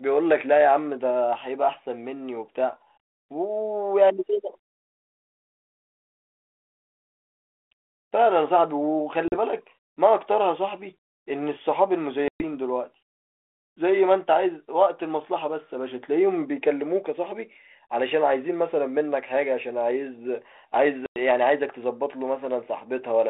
بيقول لك لا يا عم ده هيبقى احسن مني وبتاع ويعني زي ما- فعلا صاحبي وخلي بالك ما اكترها صاحبي ان الصحاب المزيفين دلوقتي زي ما انت عايز وقت المصلحة بس يا باشا تلاقيهم بيكلموك يا صاحبي علشان عايزين مثلا منك حاجة عشان عايز عايز يعني عايزك تظبط له مثلا صاحبتها ولا